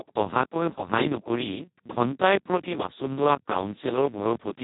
অহাকৈ সহায় নকৰি ঘণ্টাই প্ৰতি মাচুল লোৱা কাউন্সেলৰবোৰৰ প্ৰতি